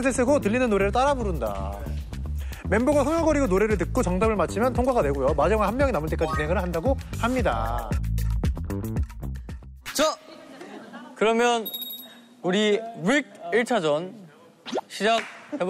쓰고 들리는 노래를 따라 부른다. 멤버가 흥얼거리고 노래를 듣고 정답을 맞히면 음. 통과가 되고요. 마지막 한 명이 남을 때까지 진행을 한다고 합니다. 저 그러면 우리 윅 1차전 시작해보겠습니다.